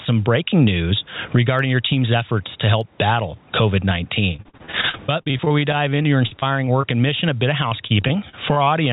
some breaking news regarding your team's efforts to help battle COVID 19. But before we dive into your inspiring work and mission, a bit of housekeeping. For our audience,